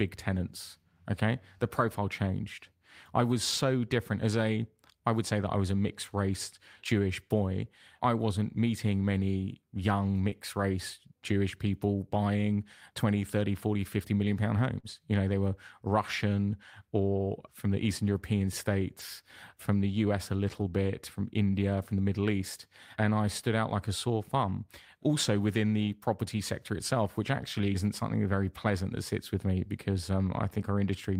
big tenants. Okay. The profile changed. I was so different as a I would say that I was a mixed race Jewish boy. I wasn't meeting many young mixed race Jewish people buying 20, 30, 40, 50 million pound homes. You know, they were Russian or from the Eastern European states, from the US a little bit, from India, from the Middle East. And I stood out like a sore thumb. Also within the property sector itself, which actually isn't something very pleasant that sits with me because um, I think our industry